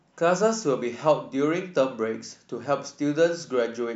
classes will be held during term breaks to help students graduate